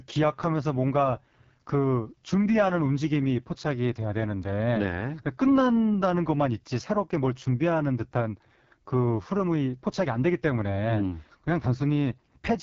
기약하면서 뭔가 그 준비하는 움직임이 포착이 돼야 되는데 네. 끝난다는 것만 있지 새롭게 뭘 준비하는 듯한 그 흐름이 포착이 안 되기 때문에 음. 그냥 단순히 폐지